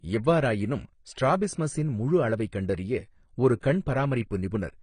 எவ்வாறாயினும், ஸ்ட்ராபிஸ்மஸின் முழு அளவைக் கண்டறிய, ஒரு கண் பராமரிப்பு நிபுணர்,